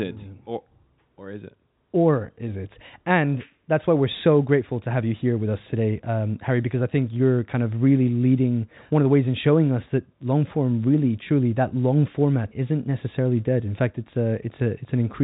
it? Or or is it? Or is it? And that's why we're so grateful to have you here with us today, um, Harry, because I think you're kind of really leading one of the ways in showing us that long form, really, truly, that long format isn't necessarily dead. In fact, it's a, it's a, it's an